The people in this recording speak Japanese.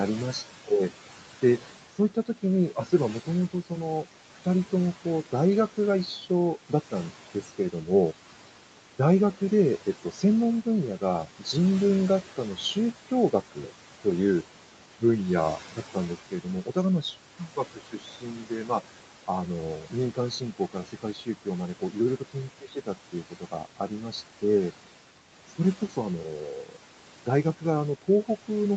りまして、で、そういった時に、あ、そういえばもともとその2人ともこう大学が一緒だったんですけれども、大学で、えっと、専門分野が人文学科の宗教学という分野だったんですけれども、お互いの宗教学出身で、まあ、あの民間信仰から世界宗教までこういろいろと研究してたっていうことがありまして、それこそあの大学があの東北の方